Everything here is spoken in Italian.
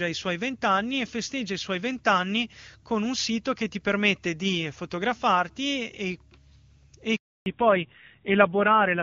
i suoi vent'anni e festeggia i suoi vent'anni con un sito che ti permette di fotografarti e e poi elaborare la